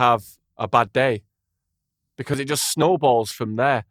have a bad day because it just snowballs from there.